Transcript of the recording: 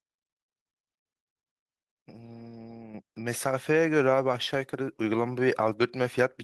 Hmm, mesafeye göre abi aşağı yukarı uygulama bir algoritma fiyat